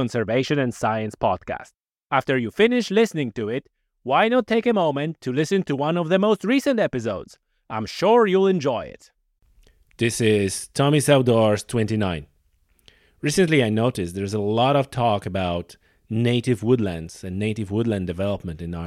Conservation and Science podcast. After you finish listening to it, why not take a moment to listen to one of the most recent episodes? I'm sure you'll enjoy it. This is Tommy's Outdoors 29. Recently, I noticed there's a lot of talk about native woodlands and native woodland development in